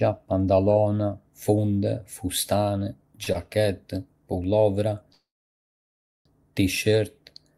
pantallona, funde, fustane, xhaketë, pulovra, t-shirt,